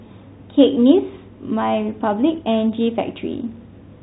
Cakenis MyRepublic and G Factory